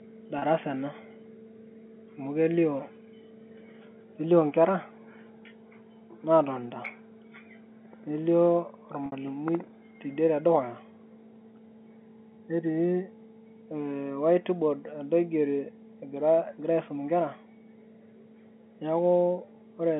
darasa ena. Amu kelio kelio nkera natonta, nelio ormalimui tidie tedukuya. Netii eh white board naigeri egirai aisum inkera, neeku ore